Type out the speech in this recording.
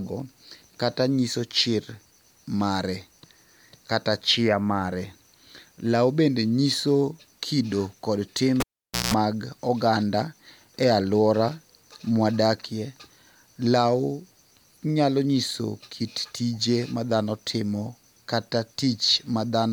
kata nyiso chir mare kata chia mare ,law bende nyiso kido kata chia mar oganda e aluora mawa dakie ,law nyalo nyiso kit tije madhano timo kata tich madhano